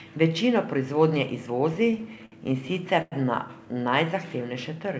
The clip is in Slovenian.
Večino proizvodnje izvozi, in sicer na najzahtevnejše